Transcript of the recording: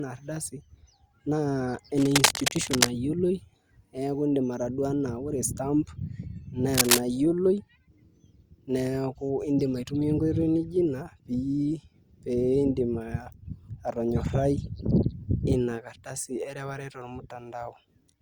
ardasi naa ene institution nayioloi neeku iindim ataduo ajo ore orstamp naa enayioloi neeku iindim atayiolio